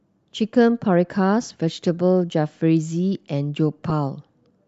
Chicken Paprikas Vegetable Jalfrezi and Jokbal